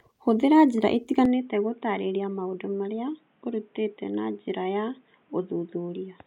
Hũthĩra njĩra itiganĩte gũtaarĩria maũndũ marĩa ũrutĩte na njĩra ya ũthuthuria